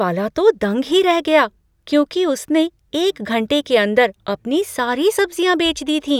वाला तो दंग ही रह गया, क्योंकि उसने एक घंटे के अंदर अपनी सारी सब्ज़ियां बेच दी थीं।